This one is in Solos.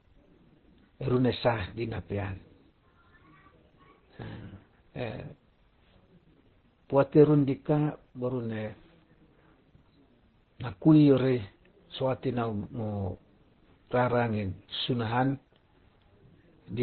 erun e saah din napean. Poat erun di ka, bai run e na kui orih, soat ina mo rarang e Sunahan,